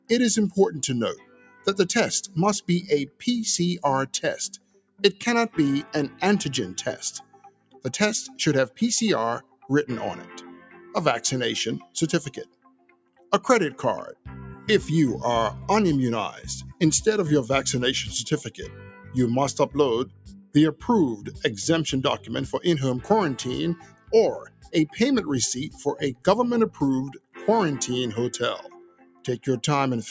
it is important to note that the test must be a PCR test. It cannot be an antigen test. The test should have PCR written on it, a vaccination certificate, a credit card. If you are unimmunized, instead of your vaccination certificate, you must upload the approved exemption document for in home quarantine or a payment receipt for a government approved quarantine hotel. Take your time and